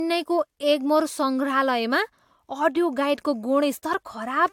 चेन्नईको एगमोर सङ्ग्रहालयमा अडियो गाइडको गुणस्तर खराब